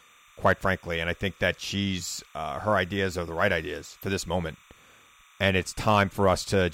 quite frankly. And I think that she's uh, her ideas are the right ideas for this moment, and it's time for us to